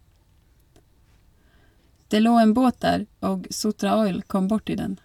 - Det lå en båt der, og "Sotraoil" kom borti den.